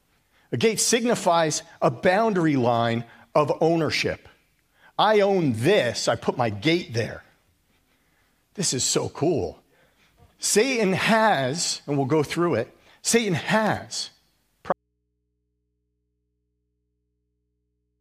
A gate signifies a boundary line of ownership. I own this, I put my gate there. This is so cool. Satan has, and we'll go through it, Satan has but